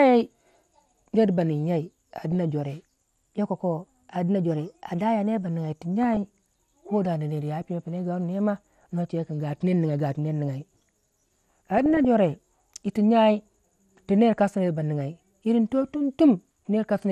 dayai ner ba ninyei a dina jore yokoko a daya ner ba niga yir tu gyai kodana ner pima pina yi gaure ne ma no chewekin ga yir tu ner niga ga yirtu ner nigyai a dina jore yiti jyai tu ner kasi yo ba niga yirigyi to tum tum ner kasi kin